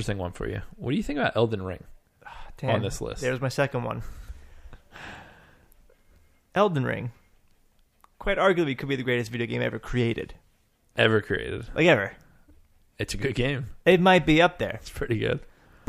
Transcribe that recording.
interesting one for you. What do you think about Elden Ring oh, on this list? There's my second one. Elden Ring quite arguably could be the greatest video game ever created. Ever created. Like ever. It's a good game. It might be up there. It's pretty good.